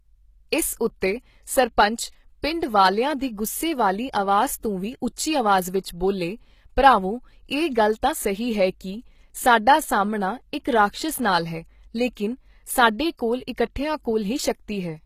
ਇਸ ਉੱਤੇ ਸਰਪੰਚ ਪਿੰਡ ਵਾਲਿਆਂ ਦੀ ਗੁੱਸੇ ਵਾਲੀ ਅਵਾਜ਼ ਤੋਂ ਵੀ ਉੱਚੀ ਅਵਾਜ਼ ਵਿੱਚ ਬੋਲੇ, ਭਰਾਵੋਂ! ਇਹ ਗੱਲ ਤਾਂ ਸਹੀ ਹੈ ਕਿ, ਸਾਡਾ ਸਾਮਣਾ ਇੱਕ ਰਾਕਸ਼ਸ ਨਾਲ ਹੈ, ਲੇਕਿਨ ਸਾਡੇ ਕੋਲ ਇਕੱਠਿਆ ਕੋਲ ਹੀ ਸ਼ਕਤੀ ਹੈ।